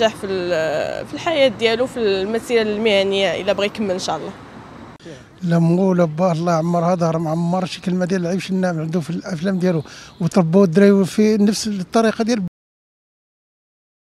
في في الحياه ديالو في المسيره المهنيه الا بغا يكمل ان شاء الله لا مولا باه الله عمرها ظهر معمر شي كلمه ديال العيب الناعم عنده في الافلام ديالو وتربوا الدراري في نفس الطريقه ديال باه